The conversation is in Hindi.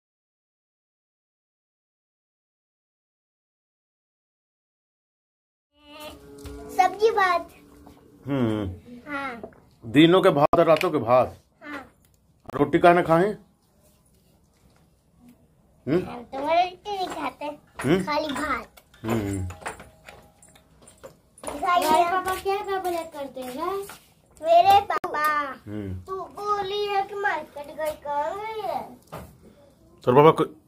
फिर उधर से उधर हम्म। इधर और सांस के कोची खाएगा सब्जी भात हम्म हाँ दिनों के भात और रातों के भात हाँ और रोटी कहना खाए हम्म तो रोटी नहीं खाते हम्म। खाली भात हम्म क्या पापा लग करते हैं मेरे पापा हम्म। तू बोली है कि मार्केट गई कहाँ गई है सर हाँ, पापा कुछ